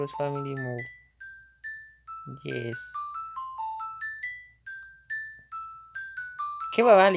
Family Move. Yes. ¿Qué va al